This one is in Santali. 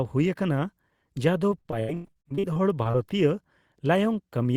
ᱦᱩᱭ ᱟᱠᱟᱱᱟ ᱡᱟᱫᱚᱵᱽ ᱯᱟᱭᱮᱝ, ᱢᱤᱫᱦᱚᱲ ᱵᱷᱟᱨᱚᱛᱤᱭᱟᱹ ᱞᱟᱭᱚᱝ ᱠᱟᱹᱢᱤᱭᱟᱹ